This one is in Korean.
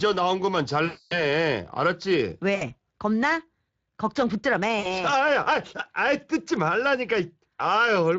나온 것만 잘라내. 알았지? 왜? 겁나? 걱정 붙들어매. 아, 아, 아, 뜯지 말라니까. 아유,